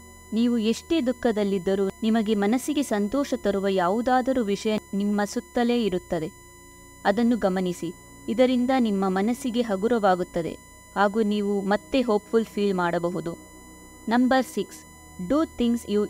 ನೀವು ಎಷ್ಟೇ ದುಃಖದಲ್ಲಿದ್ದರೂ ನಿಮಗೆ ಮನಸ್ಸಿಗೆ ಸಂತೋಷ ತರುವ ಯಾವುದಾದರೂ ವಿಷಯ ನಿಮ್ಮ ಸುತ್ತಲೇ ಇರುತ್ತದೆ ಅದನ್ನು ಗಮನಿಸಿ ಇದರಿಂದ ನಿಮ್ಮ ಮನಸ್ಸಿಗೆ ಹಗುರವಾಗುತ್ತದೆ ಹಾಗೂ ನೀವು ಮತ್ತೆ ಹೋಪ್ಫುಲ್ ಫೀಲ್ ಮಾಡಬಹುದು number six do things you